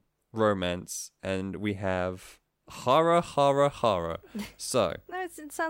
romance, and we have horror, horror, horror. So no, it sounds